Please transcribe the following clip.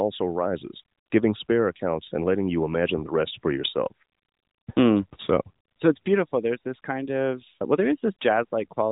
Also Rises, giving spare accounts and letting you imagine the rest for yourself. Mm. So so it's beautiful. There's this kind of, well, there is this jazz like quality,